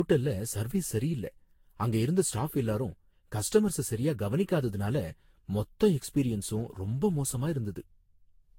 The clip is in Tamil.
ஹோட்டல்ல சர்வீஸ் சரியில்ல, அங்க இருந்த ஸ்டாஃப் எல்லாரும் கஸ்டமர்ஸ சரியா கவனிக்காததுனால மொத்த எக்ஸ்பீரியன்ஸும் ரொம்ப மோசமா இருந்தது